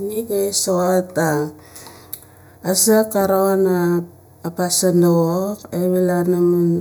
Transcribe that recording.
Ni xaa sooxot a asaak xa rooxin apasin doxo xa wilaan amun